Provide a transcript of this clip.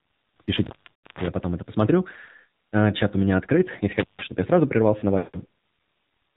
Пишите я потом это посмотрю. Э, чат у меня открыт. Если чтобы я сразу прервался на ваши